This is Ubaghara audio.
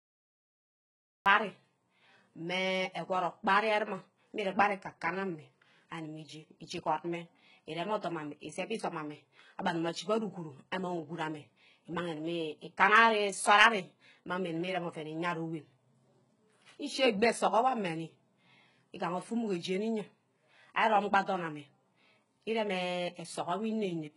ari, meh egword ekpo-ra-ri, mmi reh gba ari eke- kana ari arimi ije, ngi god meh ireme odum amah, igibi isep isume ameh abeh aguma ajige ari uguru, imang uguru ameh imang igumi ikana-ari sort ari, imang meh igimi irem ouen ari wem, ishi egbi esogi ameh igahe ofah imugor jeni enye arom kpa adorn ameh, ireme esogi wor inep-inep,